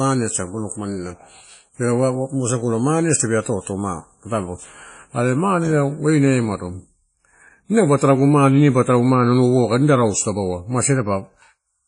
mane asa block manela wasagula mane asa tape atoatoma patalo, are mane way na eumado inaubu taragu mane, ineba tarau mane anua uwaka rausu ma sea da-dapaua